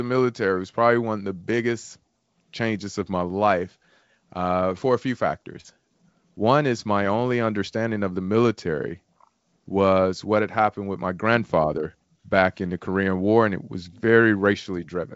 military was probably one of the biggest changes of my life uh, for a few factors. One is my only understanding of the military was what had happened with my grandfather back in the Korean War, and it was very racially driven.